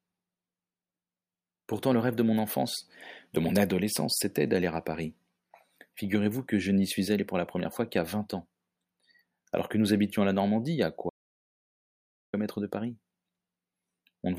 Pourtant, le rêve de mon enfance, de mon adolescence, c'était d'aller à Paris. Figurez-vous que je n'y suis allé pour la première fois qu'à 20 ans alors que nous habitions à la Normandie, à quoi km de Paris. On ne